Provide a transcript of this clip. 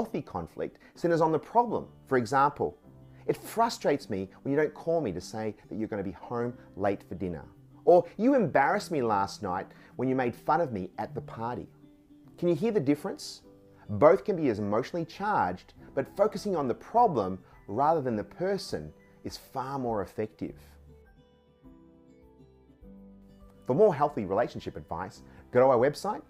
conflict centers on the problem. For example, it frustrates me when you don't call me to say that you're going to be home late for dinner. Or you embarrassed me last night when you made fun of me at the party. Can you hear the difference? Both can be as emotionally charged, but focusing on the problem rather than the person is far more effective. For more healthy relationship advice, go to our website